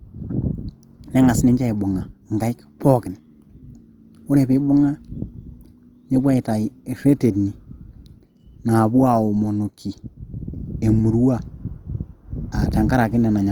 neng'as ninche aibung'a Inkaik pookin, ore pee ebung'a nepuo aitau irreteni naapuo aaomonoki emurua aa tengaraki nena